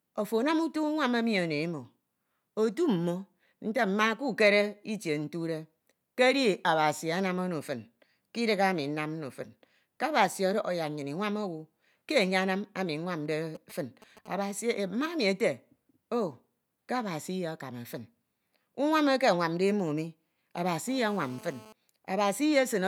ofo anam uto unwam emi ono emo, etu mmo? nte mma kukere itie ntude ke ede Abasi anam ono fin, ke idighe ami nnom nno fin, ke Abasi odoho yak nnyin inwam owu. Ke enye anam nwamde fin, mma ete ke Abasi lyekama fin, unwam eke anwamde emo mi, Abasi iyenwam fin, Abasi Iysin